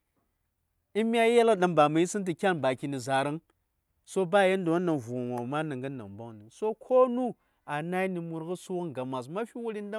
In mya yel ɗaŋ ba kə yisən tu kyan ba kinə za:rəŋ, so ba yandayo ɗang vʊgən wopm woma:n nəgən namboŋni. So konu a na:y nə murgəsu:gən gamas, Ma fi wuri nda